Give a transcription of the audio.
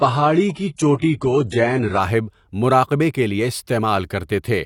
پہاڑی کی چوٹی کو جین راہب مراقبہ کے لیے استعمال کرتے تھے۔